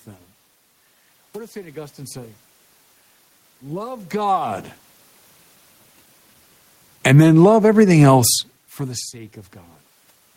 them. What does St. Augustine say? Love God and then love everything else for the sake of God.